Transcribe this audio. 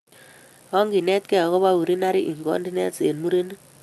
Onginerkei agobo urinary incontinence en murenik